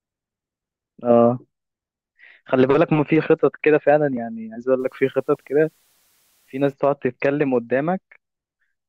اه خلي بالك ما في خطط كده فعلا يعني عايز اقول لك في خطط كده في ناس تقعد تتكلم قدامك